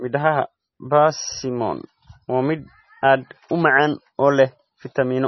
Midhaha persimmon waa mid aad u macaan oo leh fitamiinno.